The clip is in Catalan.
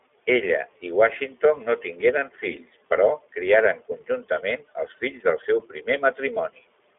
Ella i Washington no tingueren fills, però criaren conjuntament els fills del seu primer matrimoni.